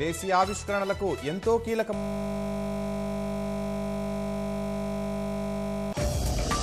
దేశీయ ఆవిష్కరణలకు ఎంతో కీలకమని